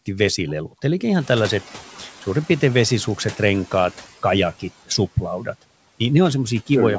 tietysti vesilelut. Eli ihan tällaiset suurin piirtein vesisukset, renkaat, kajakit, suplaudat – niin ne on semmoisia kivoja, Kyllä.